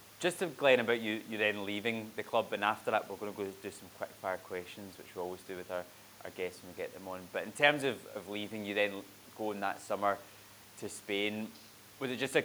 just to Glenn about you, you then leaving the club, and after that, we're going to go do some quick fire questions, which we always do with our, our guests when we get them on. But in terms of, of leaving, you then going that summer to Spain, was it just a